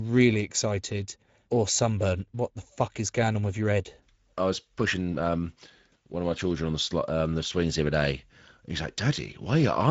really excited. Or sunburn. What the fuck is going on with your head? I was pushing um, one of my children on the sl- um, the swings the other day. He's like, "Daddy, why are your arms